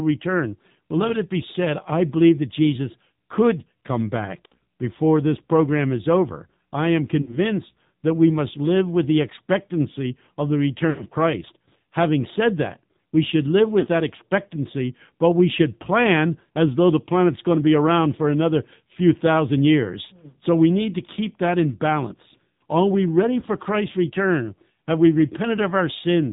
return. Well, let it be said, I believe that Jesus could come back before this program is over. I am convinced that we must live with the expectancy of the return of Christ. Having said that, we should live with that expectancy, but we should plan as though the planet's going to be around for another few thousand years. So we need to keep that in balance. Are we ready for Christ's return? Have we repented of our sins?